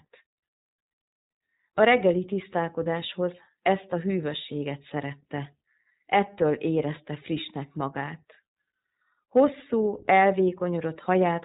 A reggeli tisztálkodáshoz ezt a hűvösséget szerette. Ettől érezte frissnek magát. Hosszú, elvékonyodott haját